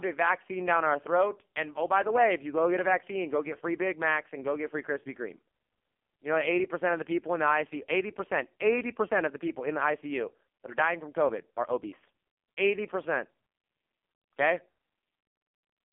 a vaccine down our throat. And oh, by the way, if you go get a vaccine, go get free Big Macs and go get free Krispy Kreme. You know, 80% of the people in the ICU, 80%, 80% of the people in the ICU that are dying from COVID are obese. 80%. Okay?